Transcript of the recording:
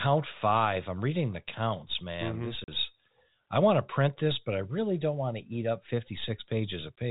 Count five. I'm reading the counts, man. Mm-hmm. This is. I want to print this, but I really don't want to eat up 56 pages of